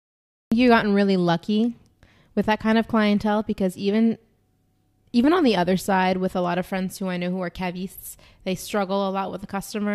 think you've gotten really lucky with that kind of clientele because even even on the other side, with a lot of friends who I know who are cavists, they struggle a lot with the customers,